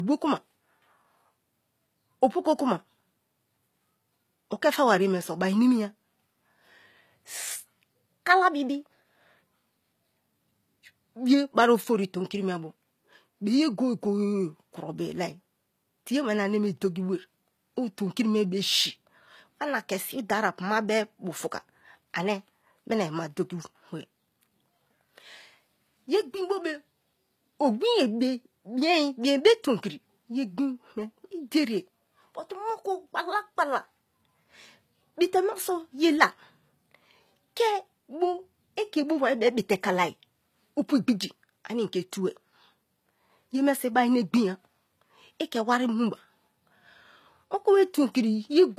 bo kuma opoko kuma oke fe bai ye me so o bai ni mi ya kala bibi ye bari ofori tonkri me bu bege goye goye kuro bi lai tie weni ane me dogi bue? Owu tom kiri me be si̠n wa na ke sibi dara pu ma be bufu ka ane minaima dogi bue. Ye gbín bo be̠ ogbinye be̠ bièn, bièn be tomkri, ye gbin me idiè but moku gbala gbala batè ma so̠ ye lai ke bo̠, ike̠ bo wai be̠ bitè kalai opu igbigi ane inke tuwoi yeme so ibai ne ginya ike wari mu wa moku we tonkiri ye